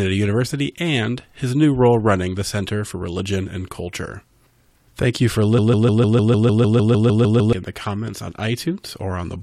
at a university, and his new role running the Center for Religion and Culture. Thank you for listening. in the comments on iTunes or on the